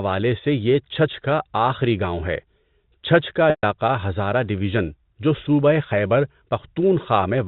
حوالے سے یہ چھچھ کا آخری گاؤں ہے۔ چھچھ کا علاقہ ہزارہ ڈویژن جو صوبہ خیبر پختونخوا میں